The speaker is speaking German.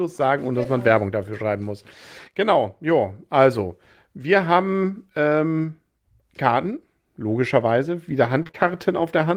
sagen, ohne dass man genau. Werbung dafür schreiben muss. Genau, ja, also, wir haben ähm, Karten, logischerweise, wieder Handkarten auf der